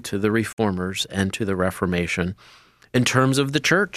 to the Reformers and to the Reformation in terms of the church